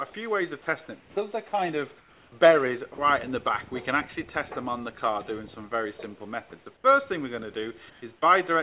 a few ways of testing it because they're kind of buried right in the back. We can actually test them on the car doing some very simple methods. The first thing we're going to do is bidirectionally